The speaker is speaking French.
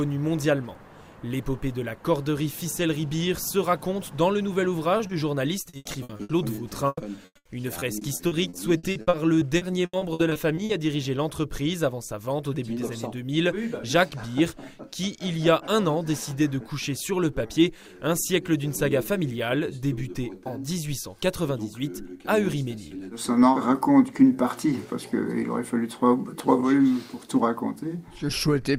mondialement. L'épopée de la corderie ficellerie beer se raconte dans le nouvel ouvrage du journaliste et écrivain Claude Vautrin. Une fresque historique souhaitée par le dernier membre de la famille à diriger l'entreprise avant sa vente au début des années 2000, Jacques Beer, qui, il y a un an, décidait de coucher sur le papier un siècle d'une saga familiale débutée en 1898 à Uriménil. Ça n'en raconte qu'une partie, parce qu'il aurait fallu trois, volumes pour tout raconter. Je souhaitais